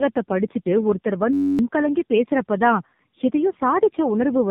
படிச்சுட்டு ஒருத்தர் வந்து கண் கலங்கி பேசறப்ப தான் எதையோ சாதிச்ச உணர்வு